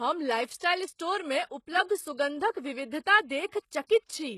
हम लाइफस्टाइल स्टोरमे उपलब्ध सुगन्धक विविधता देखि चकित छी।